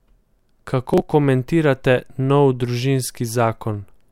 Kako komentirate nov družinski zakon?